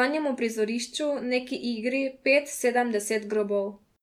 Sanjam o prizorišču, neki igri, pet, sedem, deset grobov.